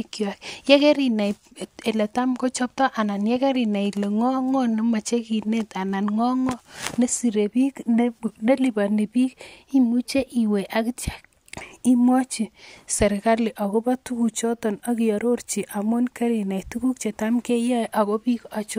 chwak, yekerinai elet tam kochapta anan yekarinai kole ng'o ak ng'o nemache kinet anan ng'o nesore bik nelipani bik imuche iwe akitya imwachi serikali akopa tukuchoton aki arorchi amun karinet tukuku chetma keyai akopik achon